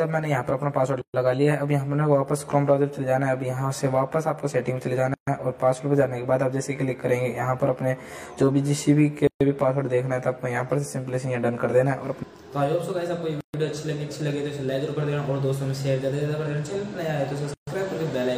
अब मैंने यहाँ पर अपना पासवर्ड लगा लिया है अब यहाँ मैंने वापस क्रोम ब्राउजर चले जाना है अब यहाँ से वापस आपको सेटिंग में चले जाना है और पासवर्ड पर जाने के बाद आप जैसे क्लिक करेंगे यहाँ पर अपने जो भी जिस भी के भी पासवर्ड देखना है तो आपको यहाँ पर सिंपली से यहाँ डन कर देना है और तो आई होप सो गाइस आपको ये वीडियो अच्छी लगी अच्छी लगी तो इसे लाइक जरूर कर देना और दोस्तों में शेयर ज़्यादा ज़्यादा कर देना चैनल नया है तो सब्सक्राइब करके बेल